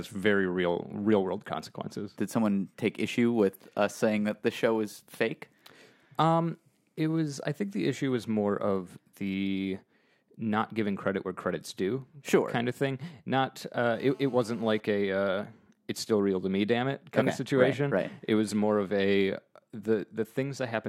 very real, real world consequences. Did someone take issue with us saying that the show is fake? Um, it was, I think the issue was more of the not giving credit where credit's due. Sure. Kind of thing. Not, uh, it, it wasn't like a, uh, it's still real to me, damn it, kind okay. of situation. Right, right. It was more of a, the the things that happen